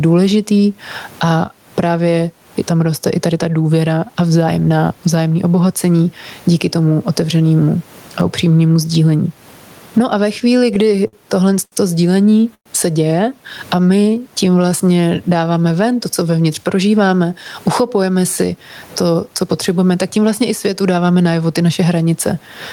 důležitý a právě tam roste i tady ta důvěra a vzájemná, vzájemný obohacení díky tomu otevřenému a upřímnému sdílení. No a ve chvíli, kdy tohle to sdílení se děje a my tím vlastně dáváme ven to, co vevnitř prožíváme, uchopujeme si to, co potřebujeme, tak tím vlastně i světu dáváme najevo ty naše hranice,